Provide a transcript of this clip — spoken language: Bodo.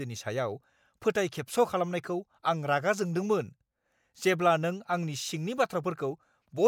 सायाव फोथायखेबस' खालामनायखौ आं रागा जोंदोंमोन, जेब्ला नों आंनि सिंनि बाथ्राफोरखौ